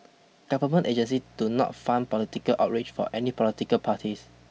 government agency do not fund political outreach for any political parties